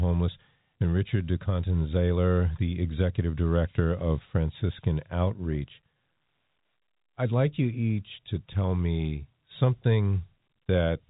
Homeless, and Richard DeContin the executive director of Franciscan Outreach. I'd like you each to tell me something that